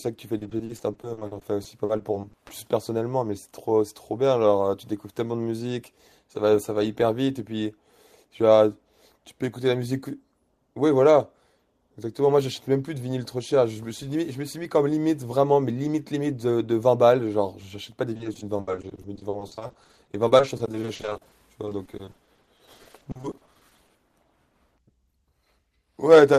sais que tu fais des playlists un peu. Moi, j'en fais aussi pas mal pour m- plus personnellement, mais c'est trop, c'est trop bien. Alors, euh, tu découvres tellement de musique, ça va, ça va hyper vite. Et puis, tu vas, tu peux écouter la musique. Oui, voilà, exactement. Moi, j'achète même plus de vinyle trop cher. Je me suis dit, je me suis mis comme limite vraiment, mais limite limite de, de 20 balles. Genre, j'achète pas des vinyles au-dessus de 20 balles. Je, je me dis vraiment ça. Et 20 balles, je trouve ça déjà cher. Tu vois, donc euh, nouveau. Ouais, t'as,